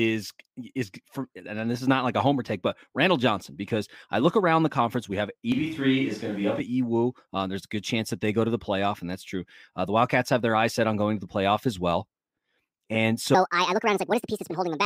is is for, and this is not like a homer take, but Randall Johnson because I look around the conference. We have EB three is going to be up at EWU. Uh, there's a good chance that they go to the playoff, and that's true. Uh, the Wildcats have their eyes set on going to the playoff as well. And so I, I look around. And it's like, what is the piece that's been holding them back?